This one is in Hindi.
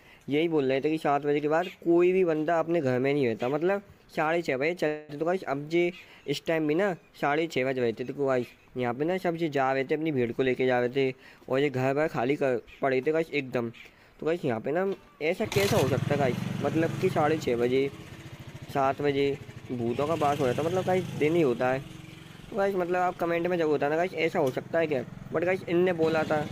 यही बोल रहे थे कि सात बजे के बाद कोई भी बंदा अपने घर में नहीं रहता मतलब साढ़े छः बजे चले जाते तो गाई अब जे इस टाइम भी ना साढ़े छः बजे रहते थे तो गाइस यहाँ पे ना सब जे जा रहे थे अपनी भीड़ को लेके जा रहे थे और ये घर वह खाली कर पड़े थे गाई एकदम तो गाई यहाँ पे ना ऐसा कैसा हो सकता है गाई मतलब कि साढ़े छः बजे सात बजे भूतों का पास हो जाता मतलब गाइस दिन ही होता है गाइस मतलब आप कमेंट में होता ना गाइस ऐसा हो सकता है क्या बट गाइस इनने बोला था